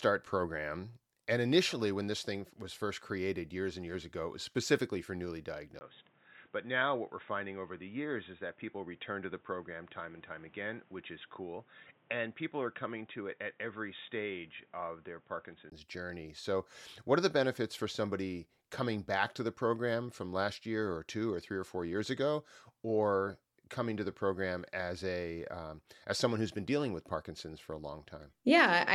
Start Program. And initially, when this thing was first created years and years ago, it was specifically for newly diagnosed. But now, what we're finding over the years is that people return to the program time and time again, which is cool. And people are coming to it at every stage of their Parkinson's journey. So, what are the benefits for somebody coming back to the program from last year or two or three or four years ago, or coming to the program as a um, as someone who's been dealing with Parkinson's for a long time? Yeah,